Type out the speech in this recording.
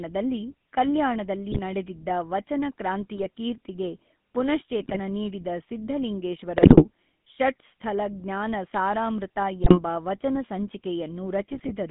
ಕಲ್ಯಾಣದಲ್ಲಿ ನಡೆದಿದ್ದ ವಚನ ಕ್ರಾಂತಿಯ ಕೀರ್ತಿಗೆ ಪುನಶ್ಚೇತನ ನೀಡಿದ ಸಿದ್ಧಲಿಂಗೇಶ್ವರರು ಷಟ್ ಸ್ಥಲ ಜ್ಞಾನ ಸಾರಾಮೃತ ಎಂಬ ವಚನ ಸಂಚಿಕೆಯನ್ನು ರಚಿಸಿದರು.